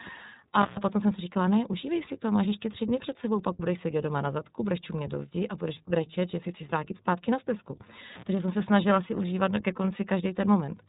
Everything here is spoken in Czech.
Ale potom jsem si říkala, ne, užívej si to, máš ještě tři dny před sebou, pak budeš sedět doma na zadku, budeš čumět do zdi a budeš brečet, že si chceš vrátit zpátky na stezku. Takže jsem se snažila si užívat ke konci každý ten moment.